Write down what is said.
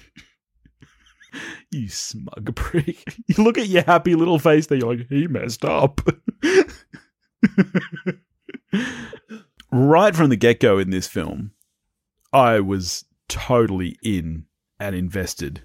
you smug prick. You look at your happy little face there, you're like, he messed up right from the get go in this film, I was totally in and invested.